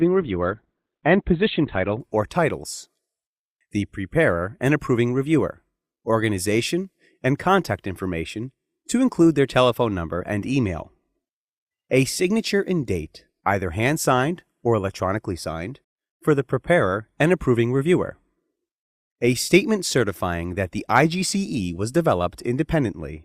reviewer, and position title or titles, the preparer and approving reviewer, organization, and contact information to include their telephone number and email, a signature and date, either hand signed or electronically signed, for the preparer and approving reviewer. A statement certifying that the IGCE was developed independently